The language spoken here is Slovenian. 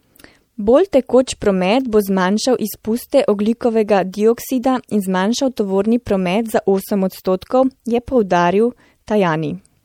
Bolj tekoč promet bo zmanjšal izpuste ogljikovega dioksida in zmanjšal tovorni promet za osem odstotkov, je poudaril Tajani.